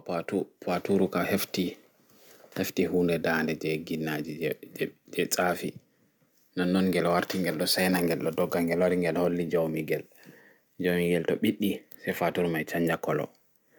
patu Faatuuru ka hefti hunɗe ɗaanɗe jei ginnaaji jei tsaafi nonnon ngel warti ngelɗo saina ngelɗo ɗogga ngel wari ngel holli jaumi ngel maumi ngel to ɓiɗɗi sei Faaturu